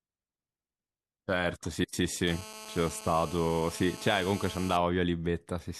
certo, sì, sì, sì, c'era stato, sì, cioè comunque ci andavo via Libetta, sì,